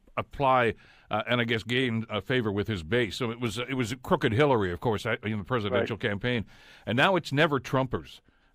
apply uh, and I guess gain favor with his base. So it was it was crooked Hillary, of course, in the presidential right. campaign, and now it's never Trumpers.